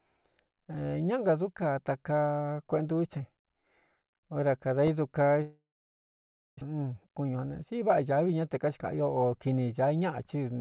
ñáꞌ nga dú kaa takaa kueꞌentuví chai óra kādā ídu ka é ún kúñū jan ne siꞌiváꞌā ñāvi ñá te káxkāꞌan io o kini ñāa ñaꞌa chɨ́